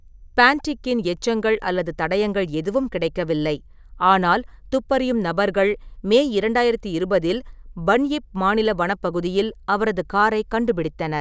பேண்டிக்கின் எச்சங்கள் அல்லது தடயங்கள் எதுவும் கிடைக்கவில்லை, ஆனால் துப்பறியும் நபர்கள் மே இரண்டாயிரத்து இருபதில் பன்யிப் மாநில வனப்பகுதியில் அவரது காரைக் கண்டுபிடித்தனர்.